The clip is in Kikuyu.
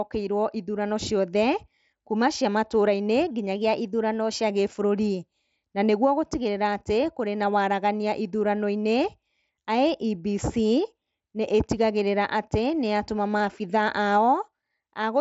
ĩhokeirwo ithurano ciothe, kuma cia matũra-inĩ nginyagia ithurano cia gĩbũrũri. Na nĩguo gũtigĩrĩra atĩ kũrĩ na waragania ithurano-inĩ, IEBC nĩĩtigarĩrĩra atĩ nĩyatũma maabitha ao a